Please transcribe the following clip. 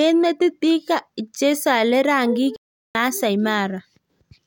metit bik chesale ranging Maasai mara